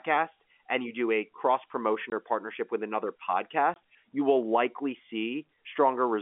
podcast, and you do a cross promotion or partnership with another podcast, you will likely see stronger